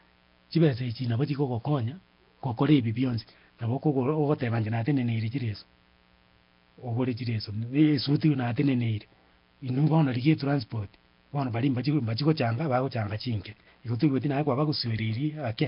Chibere echi nabo, chigogokonya gokora ebi bwionsi. Nabo ogoteba inche na teneneire inu bono, rigia etransporti mbono, bari nabobagochi gochanga bagochanga chinke igo toigwete naye kwa baguseririe.